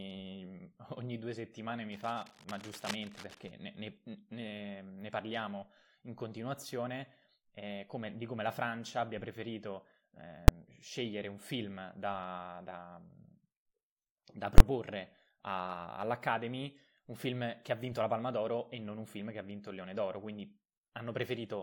ogni, ogni, due settimane mi fa, ma giustamente perché ne, ne, ne parliamo in continuazione, eh, come, di come la Francia abbia preferito eh, scegliere un film da, da, da proporre a, all'Academy, un film che ha vinto la Palma d'Oro e non un film che ha vinto il Leone d'Oro, quindi hanno preferito